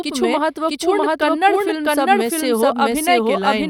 रूपमे किछु महत्वपूर्ण कन्नड़ फिल्मसबमे सेहो अभिनय